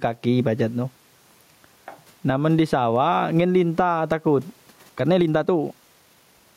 kaki pacat tu nah men di sawah ngan lintah takut karne lintah tu